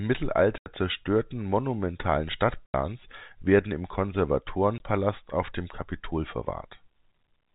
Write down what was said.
Mittelalter zerstörten monumentalen Stadtplans werden im Konservatorenpalast auf dem Kapitol verwahrt.